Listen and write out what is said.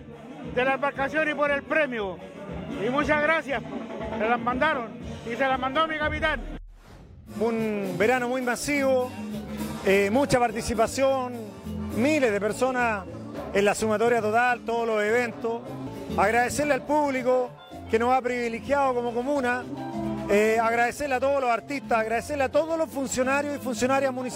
de la embarcación y por el premio. Y muchas gracias, se las mandaron y se las mandó mi capitán. Un verano muy masivo, eh, mucha participación, miles de personas en la sumatoria total, todos los eventos. Agradecerle al público, que nos ha privilegiado como comuna. Eh, agradecerle a todos los artistas, agradecerle a todos los funcionarios y funcionarias